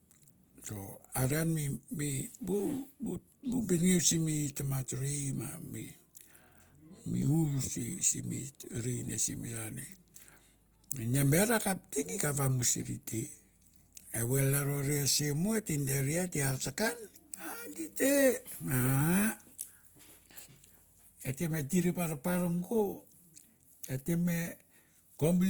so are an mi mi bu bu bu benengeu simi tamat rei, ma mi um simi rei ne simi ra ne. Ine ber akapte gi kap vamusuri te, evoi a lalro rei ese mo, et te deri et te ar tskan adi te 'ahaa' et te me tir i parpar go, et te me kamli